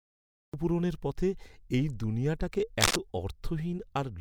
পূরণের পথে এই দুনিয়াটাকে এত অর্থহীন আর